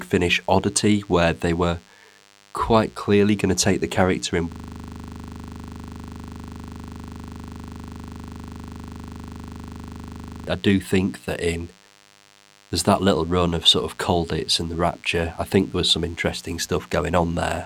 finish oddity where they were quite clearly going to take the character in I, I do think that in there's that little run of sort of it's and the Rapture. I think there was some interesting stuff going on there,